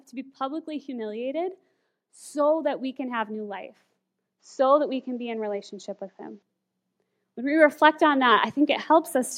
to be publicly humiliated so that we can have new life, so that we can be in relationship with him. When we reflect on that, I think it helps us